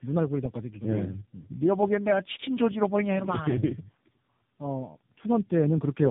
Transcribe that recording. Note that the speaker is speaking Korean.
눈 얼굴 던까지 기억나요. 네. 음. 네가 보기엔 내가 치킨 조지로 보이냐 이놈아. 네. 어 초선 때는 그렇게